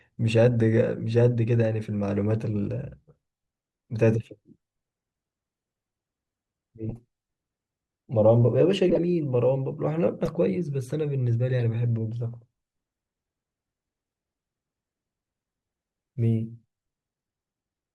مش قد مش قد كده يعني في المعلومات ال- بتاعت الفنانين مروان بابلو يا باشا جميل مروان بابلو احنا قلنا كويس بس انا بالنسبه لي انا بحب ويجز أكتر. مين